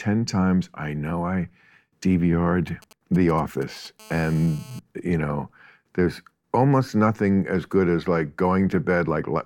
ten times. I know I DVR'd The Office, and you know, there's almost nothing as good as like going to bed like